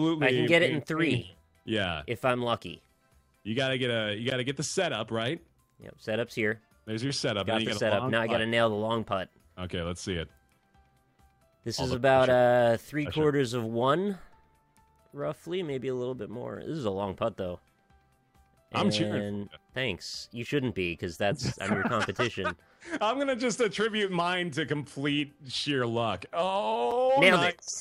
I can get it in 3. Yeah. If I'm lucky. You got to get a you got to get the setup, right? Yep, setup's here. There's your setup. Got now the you got setup. Now putt. I got to nail the long putt. Okay, let's see it. This is about uh, three quarters of one, roughly, maybe a little bit more. This is a long putt, though. I'm and cheering. Thanks. You shouldn't be because that's I'm your competition. I'm gonna just attribute mine to complete sheer luck. Oh, Nailed nice.